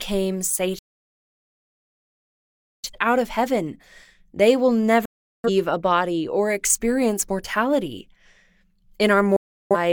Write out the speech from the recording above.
became Satan, out of heaven. They will never receive a body or experience mortality. In our mortal lives,